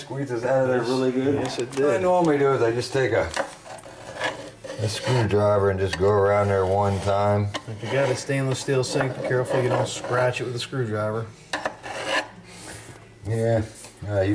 squeezes out of there really good. Yes, it did. What I normally do is I just take a a screwdriver and just go around there one time. If you got a stainless steel sink, be careful you don't scratch it with a screwdriver. Yeah, uh, you